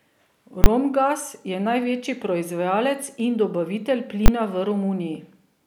Romgaz je največji proizvajalec in dobavitelj plina v Romuniji.